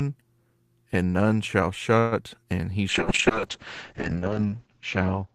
and none shall shut, and he shall shut, and none shall